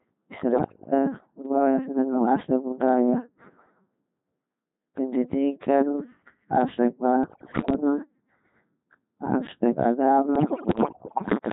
Israle boe nanu aspek agamano aspek